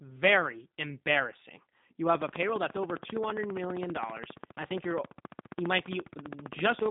very embarrassing. You have a payroll that's over $200 million. I think you're you might be just over